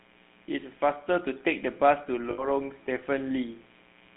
it's faster to take the bus to Lorong Stephen Lee